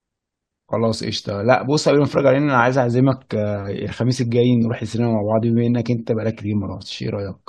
خلاص قشطة لا بص قبل ما نتفرج عليه انا عايز اعزمك آه، الخميس الجاي نروح السينما مع بعض بما انك انت بقالك كتير ما رحتش ايه رأيك